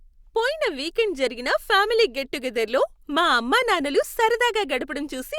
పోయిన వీకెండ్ జరిగిన family get టుగెదర్లో మా అమ్మానాన్నలు సరదాగా గడపడం చూసి